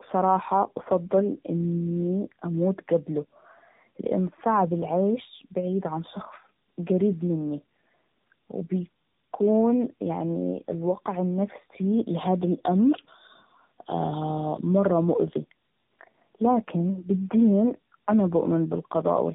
صراحة أفضل إني أموت قبله, لأن صعب العيش بعيد عن شخص قريب مني, وبيكون يعني الوقع النفسي لهاد الأمر مرة مؤذي, لكن بالدين, أنا بؤمن بالقضاء